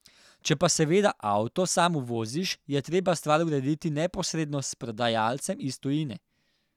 Če pa seveda avto sam uvoziš, je treba stvar urediti neposredno s prodajalcem iz tujine.